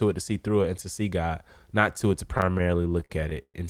to it to see through it and to see God, not to it to primarily look at it and